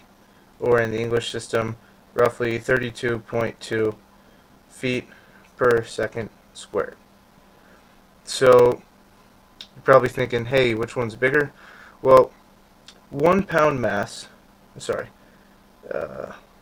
or in the English system, roughly 32.2 feet per second squared. So you're probably thinking, hey, which one's bigger? Well, one pound mass, sorry, uh,